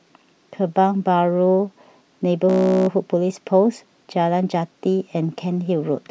Kebun Baru Neighbourhood Police Post Jalan Jati and Cairnhill Road